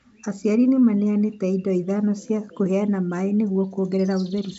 Aciari nĩ maneanĩte indo ithano cia kũheana maaĩ nĩguo kuongerera ũtherũ